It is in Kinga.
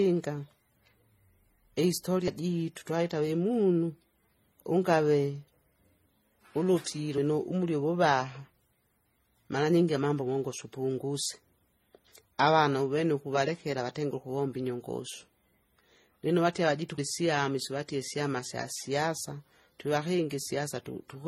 istoria jitu twaita vemunu, ungave, ulutilo ulinu- umri uvuvaha, maranyingi amambo mongosu upunguse, avana uvene ukuvalekela vatengule ukuvomba inyongosu, lino vatie avajitu kulisyama isyo vatie syama sya siasa. Twvakinga isiasa tu-